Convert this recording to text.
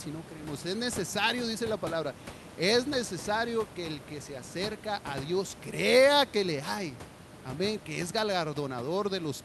si no creemos? Es necesario, dice la palabra, es necesario que el que se acerca a Dios crea que le hay. Amén, que es galardonador de los